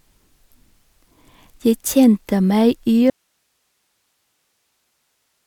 Jeg kjente meg yr til